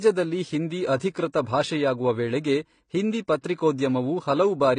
ರಾಜ್ಯದಲ್ಲಿ ಹಿಂದಿ ಅಧಿಕೃತ ಭಾಷೆಯಾಗುವ ವೇಳೆಗೆ ಹಿಂದಿ ಪತ್ರಿಕೋದ್ಯಮವು ಹಲವು ಬಾರಿ